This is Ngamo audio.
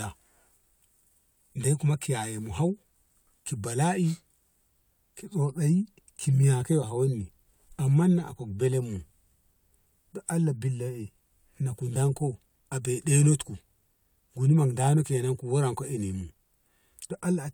dei kuma kiyyayye mu hau ki bala i ki tsautsayi ki miya akehawan ni na akom belem mu don Allah billa eh don ko a be et ɗonot ku guniman dan kenan ku waren kan ene mu don allah a